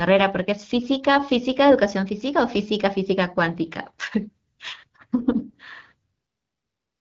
carrera, porque es física, física, educación física o física, física cuántica.